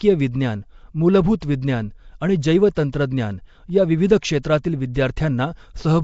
विज्ञान, मूलभूत विज्ञान आणि जैवतंत्रज्ञान या विविध क्षेत्रातील विद्यार्थ्यांना